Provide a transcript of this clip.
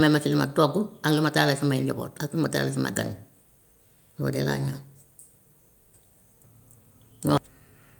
may ma si lu ma togg ak lu ma taalal samay njaboot ak lu ma teral sama gan yi loolu de laay ñaan.